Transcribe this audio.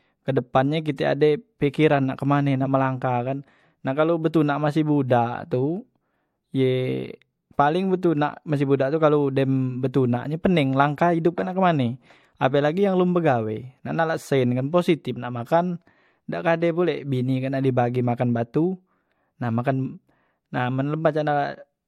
kedepannye kite ade pekeran nak kemane nak melangkah kan, nah kalu betunak masih budak tu ye paling betunak masih budak tu kalu dem betunak ni pening langkah idup nye nak kemane apelagi yang lum begawe nak la sen kan positip makan dak kade pule bini kak nak di bagi makan batu, nah makan nah man la pacak